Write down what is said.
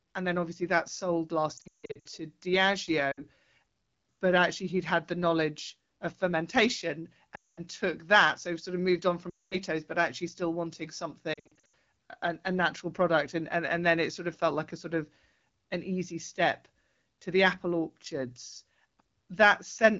and then obviously that sold last year to Diageo. But actually, he'd had the knowledge of fermentation then took that. So sort of moved on from potatoes, but actually still wanting something, a, a natural product. And, and, and then it sort of felt like a sort of an easy step to the apple orchards. That sense